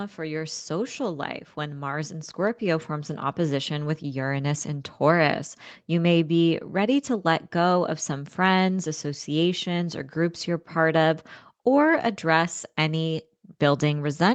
for your social life when Mars and Scorpio forms an opposition with Uranus and Taurus. You may be ready to let go of some friends, associations, or groups you're part of, or address any building